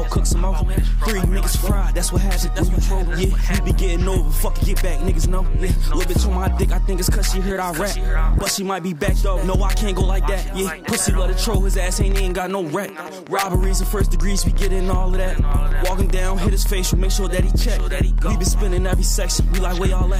out, cook some more. Three minutes fried, that's what has it through control. Yeah, you be getting over, fuck it, get back, niggas know. Yeah, little bitch on my dick, I think it's cause she heard I rap. But she might be backed up, no, I can't go like that. Yeah, pussy love to troll, his ass ain't even got no rap. Robberies and first degrees, we getting all of that. Walking down, hit his facial, make sure that he check. We been spinning every section, we like where y'all at.